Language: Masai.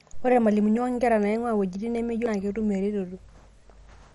Ore irmalimuni o nkera naing'ua wejitin nemeyioloi naa ketum eretoto.